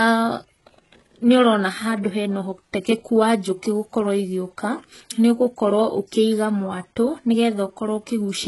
nĩ ũrona handũ hena ũhotekeku wa njũkĩ gũkorwo igĩũka, nĩ ũgũkorwo ũkĩiga mwatũ nĩgetha ũkorwo ũkĩgucĩrĩria